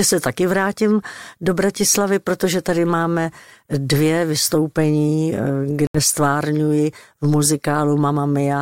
se taky vrátím do Bratislavy, protože tady máme dvě vystoupení, eh, kde stvárňuji v muzikálu Mamma Mia